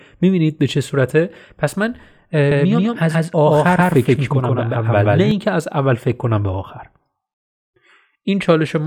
میبینید به چه صورته پس من میام از آخر فکر میکنم به اول نه اینکه از اول فکر کنم به آخر این چالش